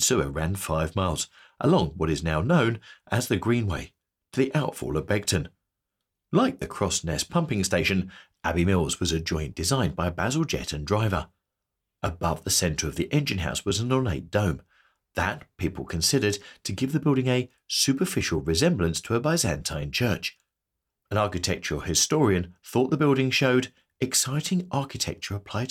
sewer ran five miles along what is now known as the Greenway to the outfall at Beckton. Like the Crossness pumping station, Abbey Mills was a joint design by Bazalgette and Driver. Above the centre of the engine house was an ornate dome, that people considered to give the building a superficial resemblance to a Byzantine church. An architectural historian thought the building showed exciting architecture applied